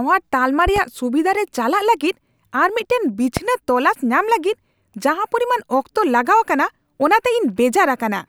ᱥᱟᱶᱟᱨ ᱛᱟᱞᱢᱟ ᱨᱮᱭᱟᱜ ᱥᱩᱵᱤᱫᱷᱟ ᱨᱮ ᱪᱟᱞᱟᱜ ᱞᱟᱹᱜᱤᱫ ᱟᱨ ᱢᱤᱫᱴᱟᱝ ᱵᱤᱪᱷᱱᱟᱹ ᱛᱚᱞᱟᱥ ᱧᱟᱢ ᱞᱟᱹᱜᱤᱫ ᱡᱟᱦᱟᱸ ᱯᱚᱨᱤᱢᱟᱱ ᱚᱠᱛᱚ ᱞᱟᱜᱟᱣ ᱟᱠᱟᱱᱟ ᱚᱱᱟᱛᱮ ᱤᱧ ᱵᱮᱡᱟᱨ ᱟᱠᱟᱱᱟ ᱾